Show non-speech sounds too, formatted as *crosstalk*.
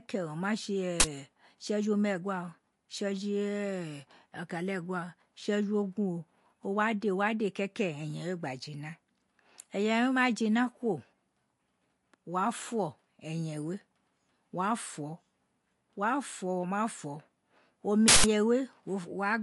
kẹkẹ, o ma tse itseju meẹgha o utseju *hesitation* okanlegha o, tseju ogun o, wo wa de keke ẹyẹn we gba jina eyan we ma jina kuro, wo wa fọ ẹyen we wó wa fo, wó. a fa omi eywn we wo wá